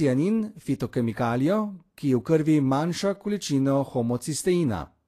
betacianin, fitokemikalijo, ki v krvi manjša količino homocisteina.